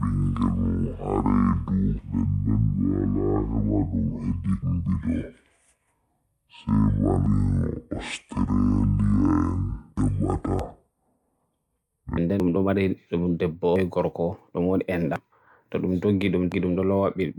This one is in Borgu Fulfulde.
non haani, ñyanndego belɗum, ñyanndego mone, wala ni fuf ko wala, ñyanndego komi salaato, hoccu